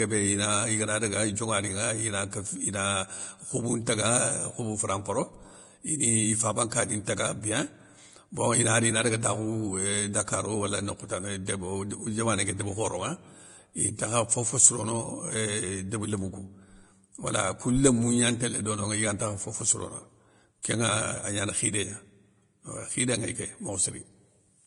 guébé ina igana daga i dionŋadinŋa, ina kéfi ina khoubou ntaga khoubou frampro, ini fabankani ntaga bien, bon inari inadaga takhou euuh dakar wala nokhou tanay débo, déb i diamané ké débé khoronŋa, intakha fofo sirono ééuuh débi lémou kou, wala koun nlémou gnan ntélé dononŋa iyantakha fofo sirono, kénŋa agnana khidé gna, khidé ŋéy ké mokho siri.